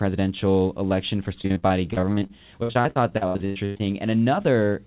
presidential election for student body government, which I thought that was interesting. And another